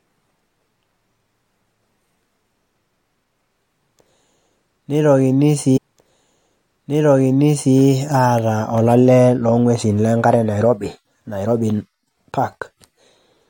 ,nitokini sii aata olale longwesi lenkare nairobi, Nairobi